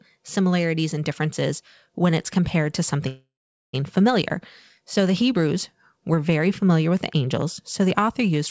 similarities and differences when it's compared to something familiar. So the Hebrews were very familiar with the angels, so the author used